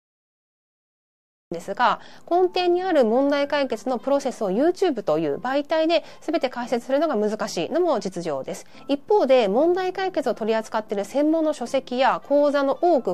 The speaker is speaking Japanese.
ですが根底にある問題解決のプロセスを YouTube という媒体で全て解説するのが難しいのも実情です一方で問題解決を取り扱っている専門の書籍や講座の多く